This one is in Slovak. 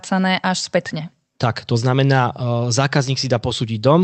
vyplácané až spätne. Tak, to znamená, e, zákazník si dá posúdiť dom,